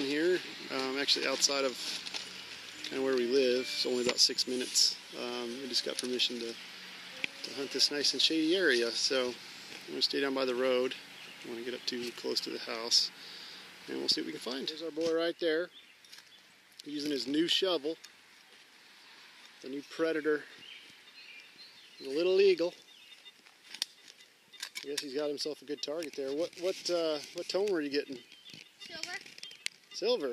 here, um, actually outside of kind of where we live. It's only about six minutes. Um, we just got permission to, to hunt this nice and shady area. So I'm going to stay down by the road. I want to get up too close to the house. And we'll see what we can find. There's our boy right there using his new shovel. The new Predator. The little eagle. I guess he's got himself a good target there. What what uh, what tone were you getting? Silver,